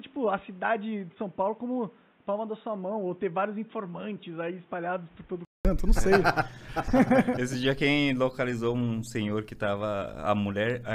tipo, a cidade de São Paulo como palma da sua mão, ou ter vários informantes aí espalhados por todo canto, não sei. Esse dia quem localizou um senhor que tava a mulher, a